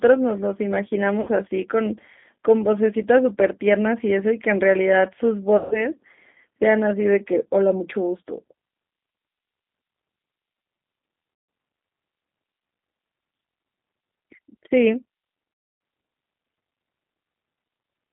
nos los imaginamos así con, con vocecitas súper tiernas y eso, y que en realidad sus voces sean así de que, hola, mucho gusto. Sí.